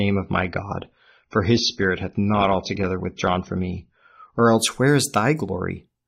name of my God, for his spirit hath not altogether withdrawn from me. Or else where is thy glory?"